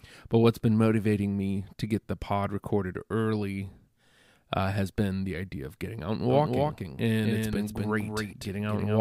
but what's been motivating me to get the pod recorded early uh, has been the idea of getting out and walking, and it's been great getting out and